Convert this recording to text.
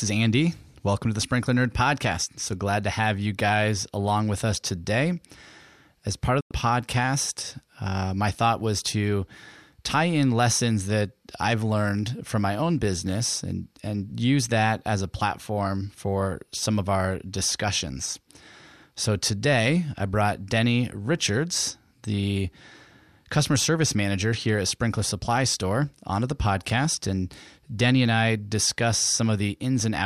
is Andy. Welcome to the Sprinkler Nerd Podcast. So glad to have you guys along with us today. As part of podcast, uh, my thought was to tie in lessons that I've learned from my own business and, and use that as a platform for some of our discussions. So today, I brought Denny Richards, the customer service manager here at Sprinkler Supply Store, onto the podcast. And Denny and I discuss some of the ins and